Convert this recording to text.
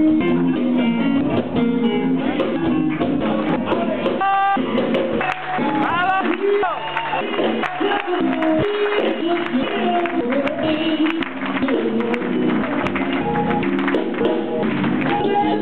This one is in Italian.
Yo!